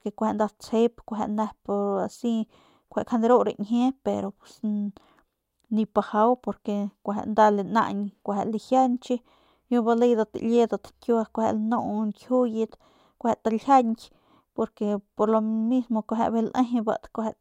kueje nda tsjep nep asi njuande ru rañjie pus nip bajau kueje naañ nda lajianche yu baledat liedat njuyet kueje taljiaky por lo mismo kueje bijiy lejebat kueje